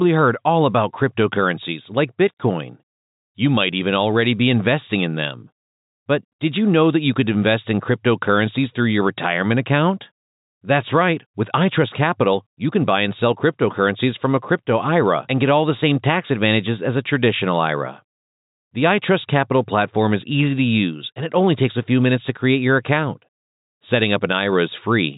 heard all about cryptocurrencies like Bitcoin. You might even already be investing in them. But did you know that you could invest in cryptocurrencies through your retirement account? That's right. With iTrust Capital, you can buy and sell cryptocurrencies from a crypto IRA and get all the same tax advantages as a traditional IRA. The iTrust Capital platform is easy to use, and it only takes a few minutes to create your account. Setting up an IRA is free,